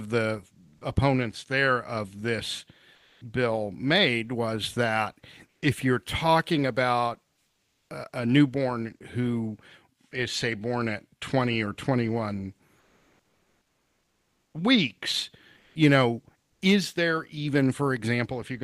of the opponents there of this bill made was that if you're talking about a, newborn who is say born at 20 or 21 weeks you know is there even for example if you're